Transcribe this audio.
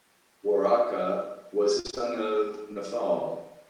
Waraka was the son of Nawfal